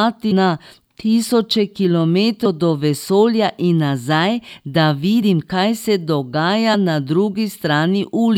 na tisoče kilometrov do vesolja in nazaj, da vidim, kaj se dogaja na drugi strani